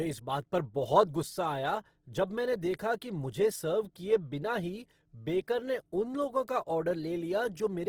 इस बात पर बहुत गुस्सा आया जब मैंने देखा कि मुझे सर्व किए बिना ही बेकर ने उन लोगों का ऑर्डर ले लिया जो मेरे